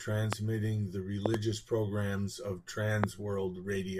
transmitting the religious programmes of Trans World Radio.